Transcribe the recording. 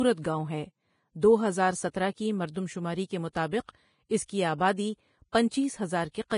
گاوٌں ہے دو ہزار سترہ کی مردم شماری کے مطابق اس کی آبادی پنچیس ہزار کے